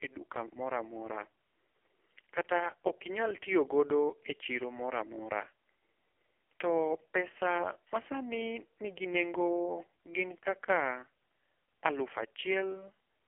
e duka moro amora kata ok inyal tiyo godo e chiro moror amora. To pesa ma sani nigi nengo gin kaka elufu achiel,